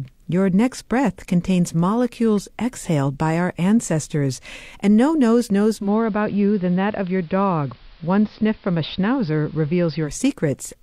Your next breath contains molecules exhaled by our ancestors, and no nose knows more about you than that of your dog. One sniff from a schnauzer reveals your secrets,